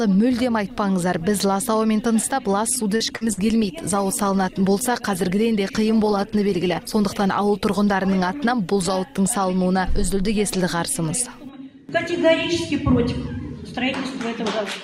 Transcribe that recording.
мүлдем айтпаңыздар біз лас ауамен тыныстап лас суды ішкіміз келмейді зауыт салынатын болса қазіргіден де қиын болатыны белгілі сондықтан ауыл тұрғындарының атынан бұл зауыттың салынуына үзілді кесілді қарсымыз категорически против